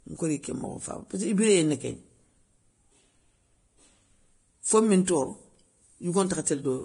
nkori kén mokho, famounou. Passkibiréyé na kégna. Fo mi ntoro yigo ntakha télé do